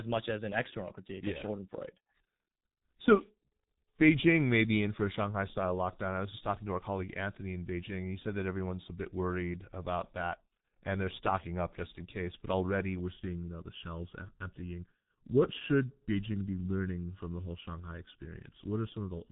as much as an external critique yeah. of Schadenfreude. So Beijing may be in for a Shanghai style lockdown. I was just talking to our colleague Anthony in Beijing. He said that everyone's a bit worried about that and they're stocking up just in case, but already we're seeing, you know, the shelves emptying. What should Beijing be learning from the whole Shanghai experience? What are some of the,